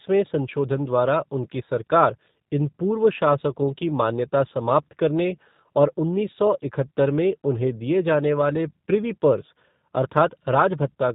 संशोधन द्वारा उनकी सरकार इन पूर्व शासकों की मान्यता समाप्त करने और उन्नीस सौ इकहत्तर में उन्हें दिए जाने वाले प्रिवी पर्स अर्थात् राज भत्ता